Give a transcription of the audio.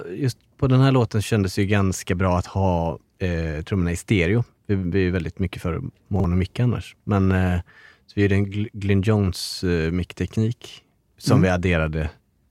just på den här låten kändes det ju ganska bra att ha eh, trummorna i stereo. Vi, vi är väldigt mycket för monomick annars. Men eh, så vi gjorde en Glyn Jones eh, mickteknik som mm. vi adderade